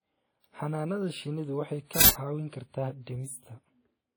Xannaanada shinnidu waxay kaa caawin kartaa dhimista